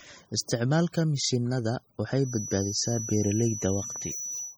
Isticmaalka mishiinada waxay badbaadisaa beeralayda wakhti.